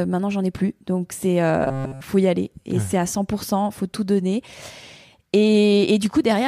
maintenant j'en ai plus. Donc c'est, faut y aller et c'est à 100%, faut tout donner. Et, et, du coup, derrière,